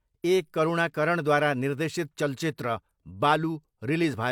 ए. करुणाकरणद्वारा निर्देशित चलचित्र बालु रिलिज